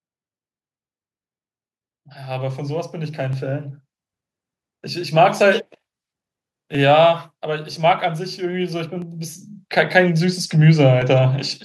Ja, aber von sowas bin ich kein Fan. Ich, ich mag's halt, ja, aber ich mag an sich irgendwie so, ich bin ein bisschen- kein, kein süßes Gemüse, Alter. Ich,